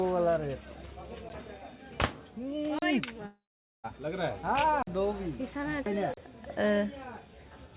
वाला रेट हम्म, लग रहा है हाँ दो भी